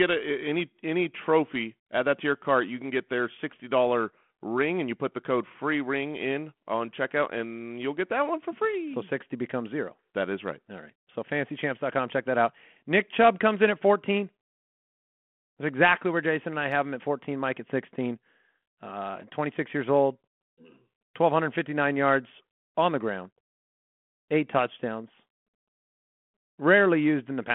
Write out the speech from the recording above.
get a, any any trophy, add that to your cart, you can get their sixty dollar ring, and you put the code free ring in on checkout, and you'll get that one for free. So sixty becomes zero. That is right. All right. So fantasychamps.com, check that out. Nick Chubb comes in at fourteen. That's exactly where Jason and I have him at fourteen. Mike at sixteen. Uh, twenty six years old 1,259 yards on the ground, eight touchdowns. Rarely used in the